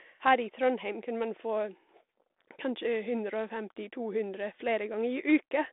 her i Trondheim kunne man få kanskje hundre og femti to hundre flere ganger i uke.